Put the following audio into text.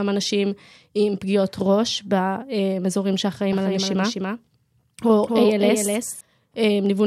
אנשים עם פגיעות ראש באזורים שאחראים על הנשימה. או ALS, אה, ניוון